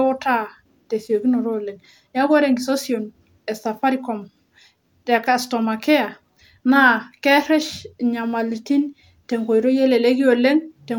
nikiutaa tesiokinoto oleng'. Neeku ore enkisosion esafarikom, te customer care naa keresh inyamalitin tenkoitoi eleleki oleng',